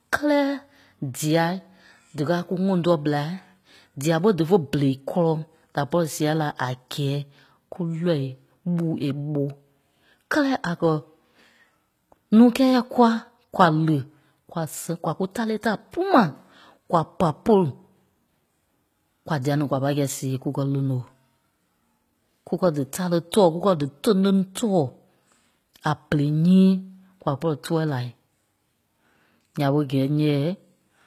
Kɛ́lɛ dîa díkaa kú ŋuŋ tɔɔ ɓela, dia ɓe dífe ɓèrei kɔlɔŋ da pɔri sia la a gɛɛ kúlɔii ɓuu è ɓoi. Kɛ́lɛ a kɛ́ nuu kɛ́ɛ yɛ̂ kua, kwa li kwa sɛŋ- kwa kú tarei ta pú mai kua pa polu kwa dia ní kwa pâi see kukɛ lóno. Kúkɛ dí tare tɔɔ kukɛ tene tɔɔ a bɛrɛi nyii kwa pɔri tua la. Nya ɓe gɛi nyɛɛi